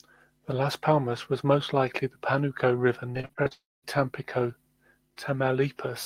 The Las Palmas was most likely the Panuco River near present-day Tampico, Tamaulipas,